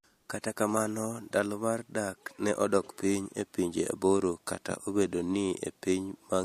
Kata kamano, ndalo mar dak ne odok piny e pinje aboro Kata obedo ni e piny ma